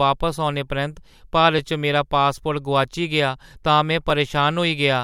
बापस औने परैंत्त भारत च मेरा पासपोर्ट गोआची गेआ तां में परेशान होई गेआ।